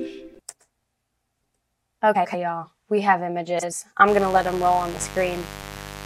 Okay, y'all, we have images. I'm gonna let them roll on the screen.